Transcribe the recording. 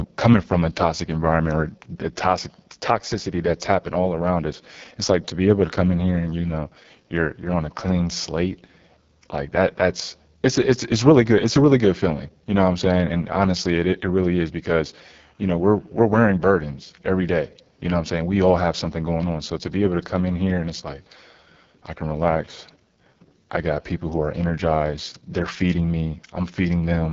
coming from a toxic environment or the toxic toxicity that's happened all around us. It's like to be able to come in here and you know you're you're on a clean slate, like that. That's it's it's it's really good. It's a really good feeling. You know what I'm saying? And honestly, it it really is because you know we're we're wearing burdens every day. You know what I'm saying? We all have something going on. So to be able to come in here and it's like, I can relax. I got people who are energized. They're feeding me. I'm feeding them,